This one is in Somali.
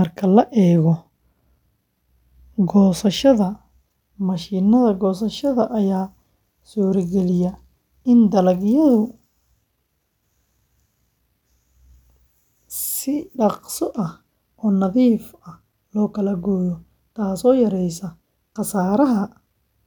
Marka la eego goosashada, mashiinada goosashada ayaa suurageliya in dalagyada si dhaqso ah oo nadiif ah loo kala gooyo, taas oo yareysa khasaaraha